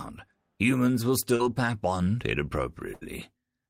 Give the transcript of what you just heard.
humans will still pack bond it appropriately.